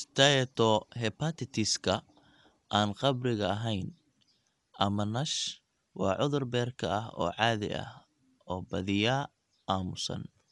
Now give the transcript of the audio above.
Steatohepatitis-ka aan khamriga ahayn, ama NASH, waa cudur beerka ah oo caadi ah, oo badiyaa aamusan.